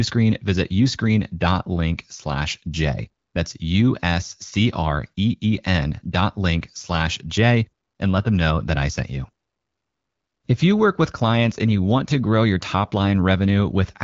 Uscreen, visit uscreen.link/j. That's U S C R E E N dot link slash J and let them know that I sent you. If you work with clients and you want to grow your top line revenue without